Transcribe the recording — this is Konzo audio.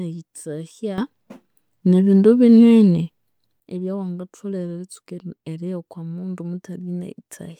muthalinayithahya, nibindu binene ebyaghutholere eritsuka erigha okwamundu muthalinayithahya.